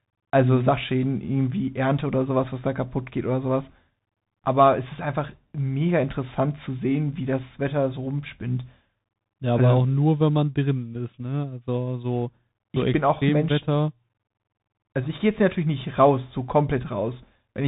Also mhm. Sachschäden, irgendwie Ernte oder sowas, was da kaputt geht oder sowas. Aber es ist einfach mega interessant zu sehen, wie das Wetter so rumspinnt. Ja, aber also, auch nur, wenn man drinnen ist, ne? Also so, so ich bin auch Mensch, Wetter. Also ich gehe jetzt natürlich nicht raus, so komplett raus. Wenn